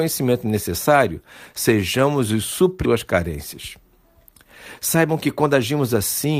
conhecimento necessário, sejamos os supridores suas carências. Saibam que quando agimos assim,